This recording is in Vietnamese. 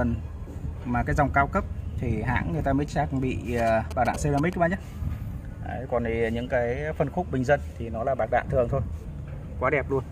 mà cái dòng cao cấp thì hãng người ta mới trang bị à, bà đạn ceramic các bác nhé Đấy, còn thì những cái phân khúc bình dân thì nó là bạc đạn thường thôi quá đẹp luôn